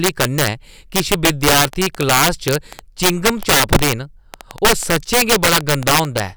कन्नै किश विद्यार्थी क्लासा च चिंगम चापदे न ओह् सच्चें गै बड़ा गंदा होंदा ऐ।